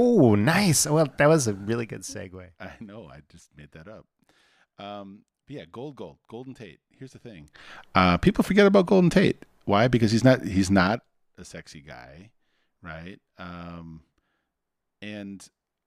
Oh, nice. Well, that was a really good segue. I know. I just made that up. Um, but yeah, Gold Gold, Golden Tate. Here's the thing. Uh, people forget about Golden Tate. Why? Because he's not he's not a sexy guy, right? Um, and